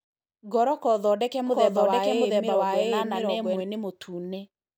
Ngoroco thondeke mũthemba wa A81 nĩ mũtune.